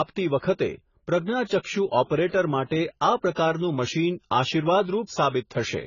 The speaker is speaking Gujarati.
આપતી વખતે, પ્રજ્ઞાચક્ષુ ઓપરેટર માટે આ પ્રકારનું મશીન આશિર્વાદરૂપ સાબિત થશે.